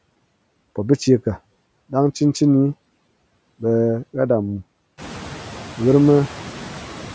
po bicheka ɗang cɨn chɨni ɓe ha ɗap hirm mi